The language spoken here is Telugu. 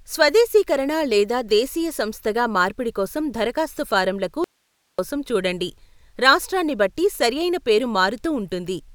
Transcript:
స్వదేశీకరణ లేదా దేశీయ సంస్థగా మార్పిడి కోసం దరఖాస్తు ఫారంలకు కోసం చూడండి, రాష్ట్రాన్ని బట్టి సరియైన పేరు మారుతూ ఉంటుంది.